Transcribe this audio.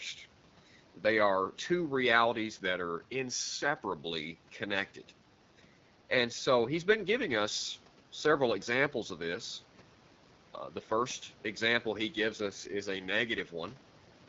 They are two realities that are inseparably connected. And so he's been giving us several examples of this. Uh, the first example he gives us is a negative one.